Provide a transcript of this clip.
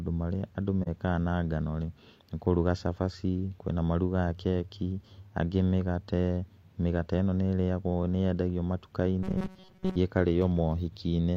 maríĩ andũ mekaga na ngo nĩ kũruga cabaci, kwĩna marugaga keki, angĩ mĩgate, mĩgate ĩno nĩ yendagio matuka-inĩ, ĩngĩ ĩkarĩo maũhiki-inĩ